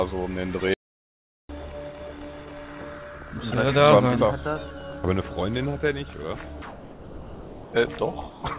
so um den Dreh. Muss ja, da Samstags. sein. Aber eine Freundin hat er nicht, oder? Äh, doch. Okay.